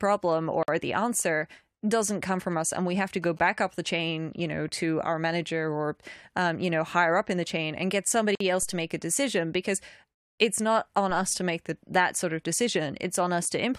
problem or the answer doesn't come from us and we have to go back up the chain you know to our manager or um, you know higher up in the chain and get somebody else to make a decision because it's not on us to make the, that sort of decision it's on us to